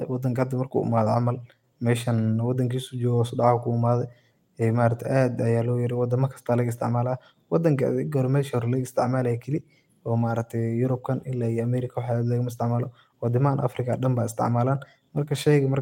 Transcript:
wadanka hada marku imada camal meshan wadankisu joge hos u dac aya ku imaaday ee ma aragte aad aya loyare wadama kasta laga isticmala wadanka adi meshi hore laga isticmalaye kali oo ma aragte yurubkan ila iyo amerika waxeeda lagama isticmala wadamaha afrika dan baa isticmaalan marka shayga